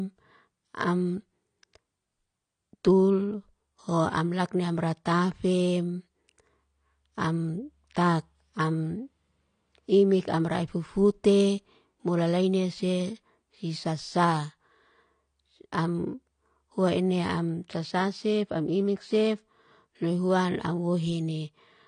Am tul ho amlakne amraktafem, am tak am imik amray fufute mulalainese hisasa. Am hua ene, am sasasef imiksef, loy huan amwohin ni